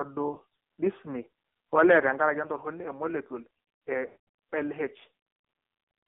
epseudohermaphroditisme olee tenkaraki entoroni emolecule eLH?